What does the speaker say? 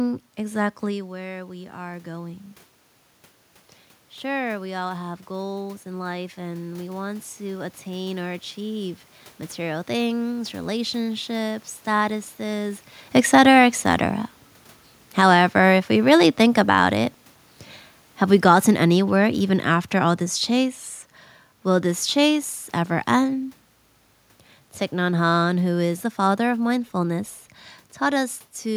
exactly where we are going? Sure, we all have goals in life and we want to attain or achieve material things, relationships, statuses, etc., etc. However, if we really think about it, have we gotten anywhere even after all this chase? Will this chase ever end? Thich Nhat Hanh, who is the father of mindfulness, taught us to